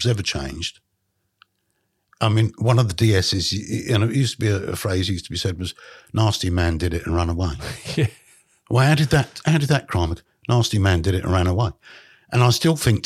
ever changed. I mean, one of the DSs, you know, it used to be a, a phrase used to be said was "nasty man did it and ran away." yeah. Well, how did that? How did that crime? Nasty man did it and ran away. And I still think